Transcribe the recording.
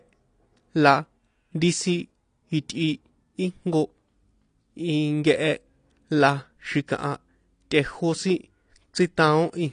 la ri sin itꞌi íjnko in nkehe la xi̱kaha tejo sin chrítaon